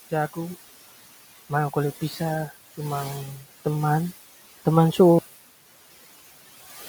jogja aku manga kole pisa cumang teman, teman soo